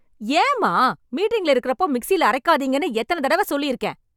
ஏன், மா? மீட்டிங்ல இருக்றப்போ, மிக்ஸியில் அரைக்காதீங்கன்னு எத்தன தடவ சொல்லிருக்கேன்!